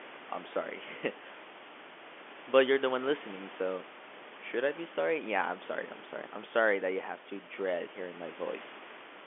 I'm sorry, but you're the one listening, so should I be sorry? Yeah, I'm sorry. I'm sorry. I'm sorry that you have to dread hearing my voice,